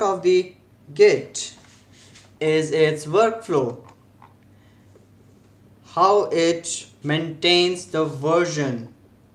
of the Git is its workflow. How it maintains the version